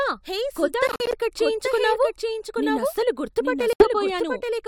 Hey Sudha, కొత్త haircut చేయించుకున్నావు! నిన్నసలు గుర్తుపట్ట లేకపోయాను!